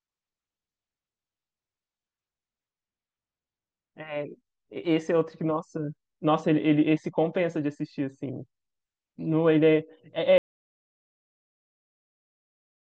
É, esse é outro que, nossa, nossa, ele, ele, esse compensa de assistir, assim. Não, ele é, é, explicar,